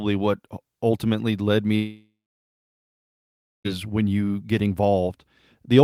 what ultimately led me is when you get involved. The